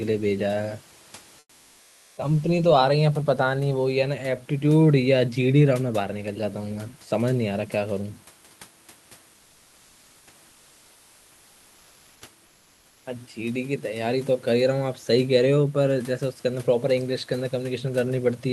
के लिए भेजा है कंपनी तो आ रही है पर पता नहीं वो ही है ना एप्टीट्यूड या जीडी राउंड में बाहर निकल जाता हूँ मैं समझ नहीं आ रहा क्या करूँ जीडी की तैयारी तो कर ही रहा हूँ आप सही कह रहे हो पर जैसे उसके अंदर प्रॉपर इंग्लिश के अंदर कम्युनिकेशन करनी पड़ती